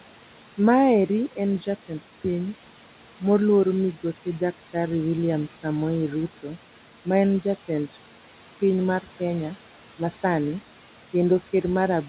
ma eri en jatend piny moluor migosi daktari william samoei Ruto ma en jatend piny mar kenya masani kendo ker mar